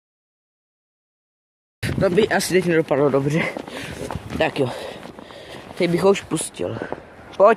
no, to by asi teď nedopadlo dobře. Tak jo. Teď bych ho už pustil. Pojď.